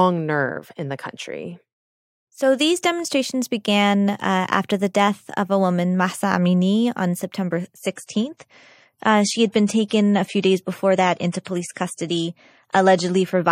nerve in the country? So these demonstrations began uh, after the death of a woman, Mahsa Amini, on September 16th. Uh, she had been taken a few days before that into police custody allegedly for